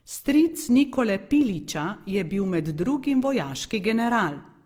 Stric Nikole Pilića je bil med drugim vojaški general.